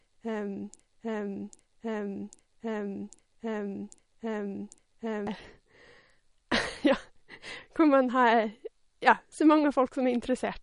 har ja, hvor man har, ja, så mange folk som er interessert.